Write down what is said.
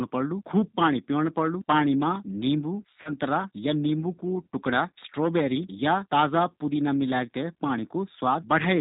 खूब पाणी कु सेवन, पाणी मा संतरा नीबू कु सेवन